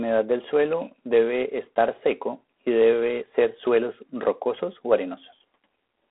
humedad del suelo debe estar seco y debe ser suelos rocosos o arenosos.